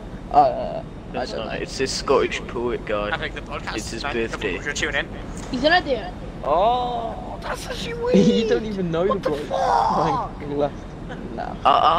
Uh I don't know. It's this Scottish poet guy. I think the podcast it's his birthday. in. He's gonna do it. Oh that's actually weird. you don't even know what the bloke. Fuck? Nah. Uh, I'll